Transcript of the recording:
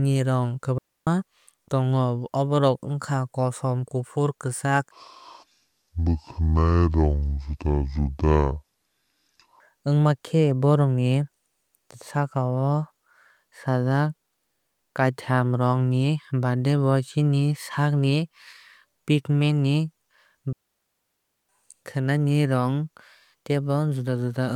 ni rong kwbangma tongo aborok ongka kosom kufur kwchak. Bwkhanai rong juda juda wongma khe borok ni saaka o sajak kaitham rong ni baade bo chini saak ni pigment ni khwnai ni rong tebo juda juda